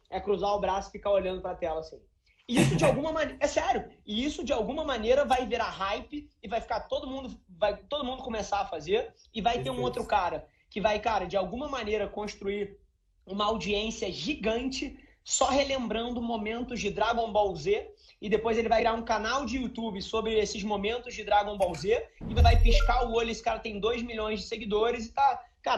é cruzar o braço e ficar olhando para a tela assim. E isso de alguma maneira, é sério, e isso de alguma maneira vai virar hype e vai ficar todo mundo vai todo mundo começar a fazer e vai ter um outro cara que vai, cara, de alguma maneira construir uma audiência gigante só relembrando momentos de Dragon Ball Z e depois ele vai criar um canal de YouTube sobre esses momentos de Dragon Ball Z e vai piscar o olho, esse cara tem 2 milhões de seguidores e tá,